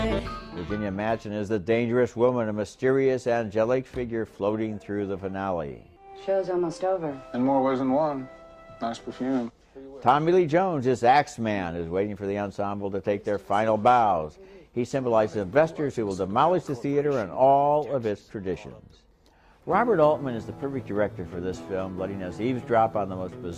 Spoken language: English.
Can you imagine is the dangerous woman, a mysterious angelic figure floating through the finale. Show's almost over. And more ways than one. Nice perfume. Tommy Lee Jones axe Axeman, is waiting for the ensemble to take their final bows. He symbolizes investors who will demolish the theater and all of its traditions. Robert Altman is the perfect director for this film, letting us eavesdrop on the most